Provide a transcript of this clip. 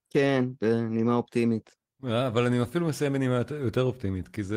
כן, בנימה אופטימית. אה, אבל אני אפילו מסיים בנימה יותר אופטימית, כי